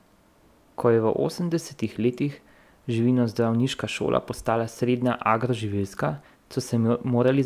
Ko je v osemdesetih letih živinozdravniška šola postala srednja agroživilska, so se morali